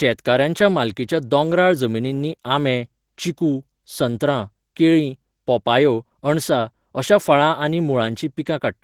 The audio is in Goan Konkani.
शेतकारांच्या मालकीच्या दोंगराळ जमनींनी आंबे, चिकू, संत्रां, केळी, पोपायो, अणसां अश्या फळां आनी मुळांचीं पिकां काडटात.